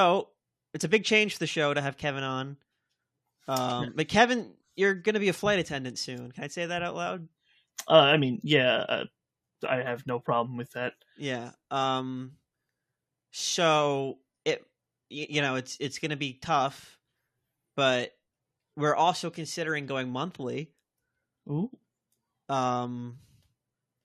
so it's a big change for the show to have Kevin on. Um, but Kevin, you're going to be a flight attendant soon. Can I say that out loud? uh, I mean, yeah, uh, I have no problem with that. Yeah. Um. So it, you know, it's it's going to be tough, but we're also considering going monthly. Ooh. Um.